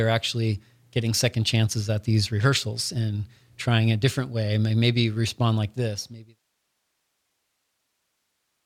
they're actually getting second chances at these rehearsals and trying a different way. Maybe respond like this. Maybe that was too cold, and you you know